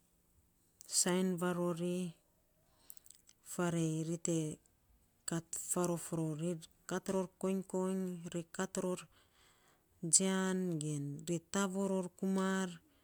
sainy varori faarei ti te kat faarof rori, kat koiny koiny, ri kat ror jian ge ri tavoo ror kumar,